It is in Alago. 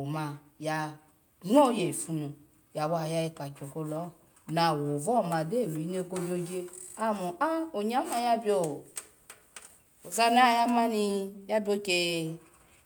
ma ya ngma oye ifu nu ya wa ya ikpakio kole ho, nawo ovu gyo wine kogyoyya, a mo an onye hin ma yabian oza na ya mani ya bian oke